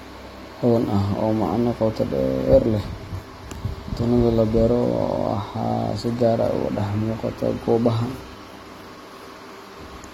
hodan ah oo macne qoto dheer leh. Tonnada oo labaro waxa ay si gaar ah uga dhex